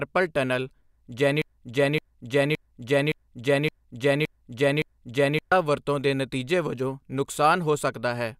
Carpal tunnel, genitourinary ਜ਼ਿਆਦਾ ਵਰਤੋਂ ਦੇ ਨਤੀਜੇ ਵਜੋਂ ਨੁਕਸਾਨ ਹੋ ਸਕਦਾ ਹੈ।